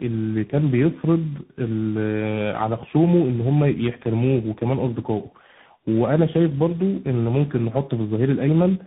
اللي كان بيفرض ال- على خصومه إن هم يحترموه وكمان أصدقائه وأنا شايف برضه إن ممكن نحط في الظهير الأيمن